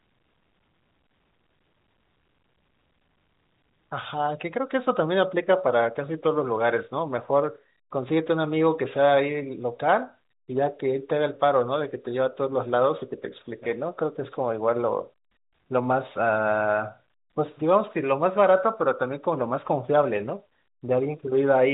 Ajá, que creo que eso también aplica para casi todos los lugares, ¿no? Mejor consíguete un amigo que sea ahí local y ya que él te haga el paro, ¿no? De que te lleva a todos los lados y que te explique, ¿no? Creo que es como igual lo, lo más, ah, pues digamos que lo más barato, pero también como lo más confiable, ¿no? De haber incluido ahí,